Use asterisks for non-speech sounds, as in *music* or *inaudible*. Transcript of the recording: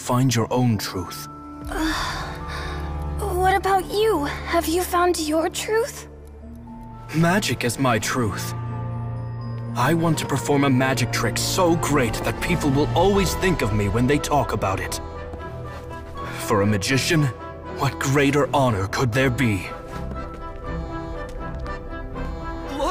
find your own truth. *sighs* what about you? Have you found your truth? Magic is my truth. I want to perform a magic trick so great that people will always think of me when they talk about it. For a magician, what greater honor could there be? Look!